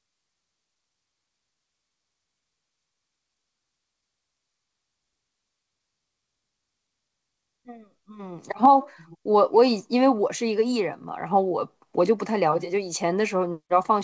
嗯嗯，然后我我以因为我是一个艺人嘛，然后我我就不太了解，就以前的时候，你知道放